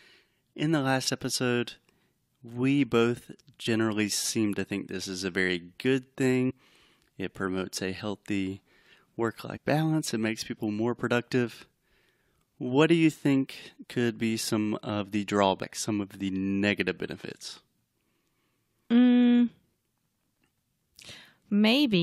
In the last episode, we both generally seem to think this is a very good thing. It promotes a healthy work life balance, it makes people more productive. What do you think could be some of the drawbacks, some of the negative benefits? Mm, maybe